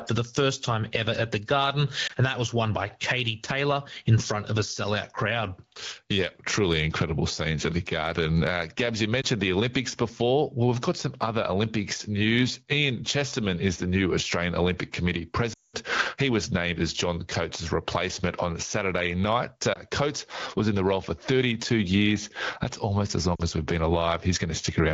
for the first time ever at the Garden, and that was won by Katie Taylor in front of a sellout crowd. Yeah, truly incredible scenes at the Garden. Uh, Gabs, you mentioned the Olympics before. Well, we've got some other Olympics news. Ian Chesterman is the new Australian Olympic Committee president. He was named as John Coates' replacement on Saturday night. Uh, Coates was in the role for 32 years. That's almost as long as we've been alive. He's going to stick around